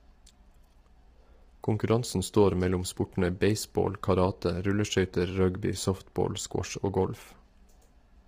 Konkurransen står mellom sportene baseball, karate, rulleskøyter, rugby, softball, squash og golf.